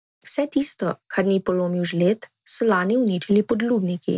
Vse tisto, kar ni polomil žled, so lani uničili podlubniki.